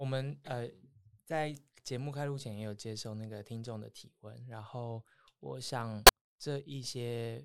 们呃在节目开录前也有接受那个听众的提问，然后我想这一些